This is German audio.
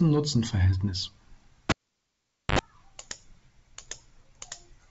Kosten-Nutzen-Verhältnis.